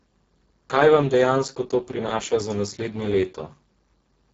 Kaj vam dejansko to prinaša za naslednje leto?